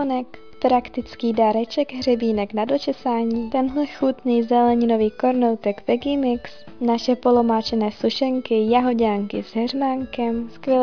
bombónek, Praktický dáreček hřebínek na dočesání, tenhle chutný zeleninový kornoutek Veggie Mix, naše polomáčené sušenky, jahodňánky s hermánkem, skvěle